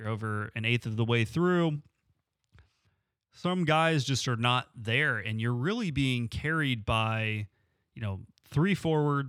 you're over an eighth of the way through. Some guys just are not there, and you're really being carried by, you know, three forwards,